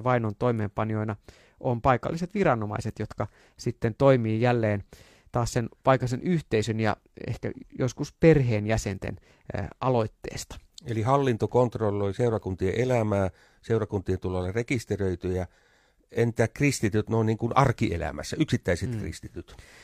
vainon toimeenpanijoina on paikalliset viranomaiset, jotka sitten toimii jälleen taas sen paikallisen yhteisön ja ehkä joskus perheen jäsenten aloitteesta. Eli hallinto kontrolloi seurakuntien elämää, seurakuntien tulee rekisteröityjä. Entä kristityt, no niin kuin arkielämässä, yksittäiset mm. kristityt?